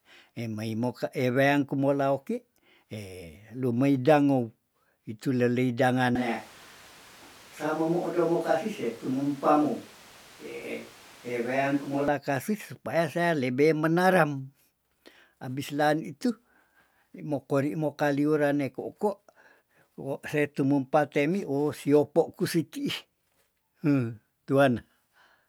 emaimo ka eweyan kumela oki eh lumeidangou itu leleidangan nea same moodo mekasi se tumumpa mou ye eweyan kumola kasis supaya sea lebe menaram abis laan itu ni mokori mokaliuran ne ko'ko' suo se tumumpa temi wo si opo ku sitii hu tuana